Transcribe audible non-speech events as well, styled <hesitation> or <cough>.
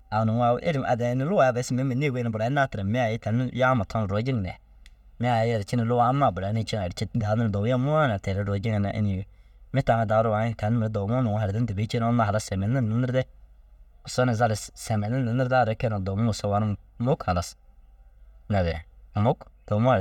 Au nuŋu au ilim ai daa ni luga ai bes mi ma nêe goyi ni burayinaa tira mi ayii tani yaama tama rojiŋ nayi. Mi ayii yerci luga ammaa burayinii ciŋa yerci dau nuruu dowii ai muwoo na teere rojiŋi na ini. « Mi taŋa daguruu a- a » yinii « tani mire dowumuu nuŋu hardi nirde bêi cii ru unnu halas semenir ninirde usso na zal <hesitation> semenir ninidaare kee ne ru dowumuu ŋa usso ran mug halas, naazire mug dowumuu